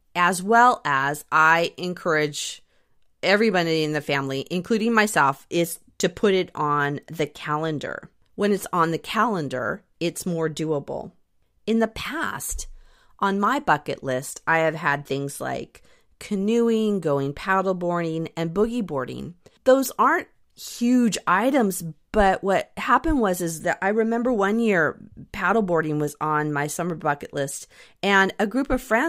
As well as I encourage everybody in the family, including myself, is to put it on the calendar. When it's on the calendar, it's more doable in the past, on my bucket list, I have had things like canoeing, going paddleboarding, and boogie boarding. Those aren't huge items, but what happened was is that I remember one year paddleboarding was on my summer bucket list, and a group of friends